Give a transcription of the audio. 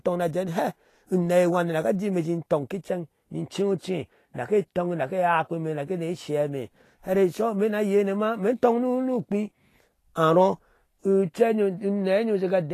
tɔŋ ni a jɛɛ ɛti hɛɛ unɛi wani dik atɔŋ ni a jɛɛ ime shin tɔŋ ki incen ni incee uce dak etɔnnidak eakpime daki ni eshɛɛme. hɛre shɔuhɔ imee ni a yeini ma, imee inton ni ukpi arɔɔ ucei nyom, unɛɛ nyom shiga dee